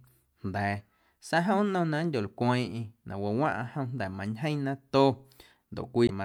jnda̱a̱ sa̱a̱ jom nnom na nndyolcweeⁿꞌeⁿ na wawaⁿꞌaⁿ jom jnda̱ mantyjeⁿ nato ndoꞌ cwiicheⁿ jeꞌ